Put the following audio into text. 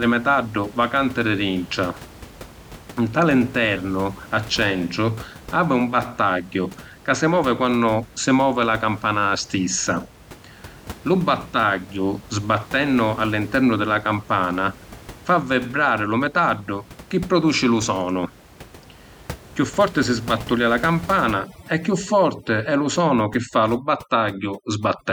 di metaddu vacanti di dintra. Nta l’internu, a centru, havi un battagghiu ca si movi quannu si movi la campana stissa. Lu battagghiu sbattennu all’internu di la campana fa vibrari lu metaddu chi produci lu sonu. Chiù forti si sbattulìa la campana e chiù forti è lu sonu chi fa lu battagghiu sbattennu.